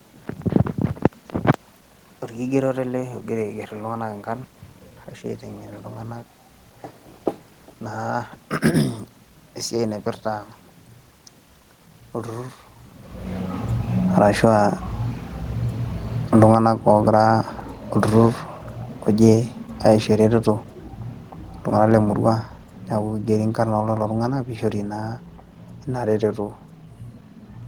orkigeroto orgirae aigerr iltung'anak inkarrn arashu aiteng'en iltung'anak naa esiai naipirrta olturrur arashua iltung'anak ogira olturrur oje aisho eretoto iltung'anak lemurua niaku kigeri inkarrn ololo tung'anak pishori ina retoto.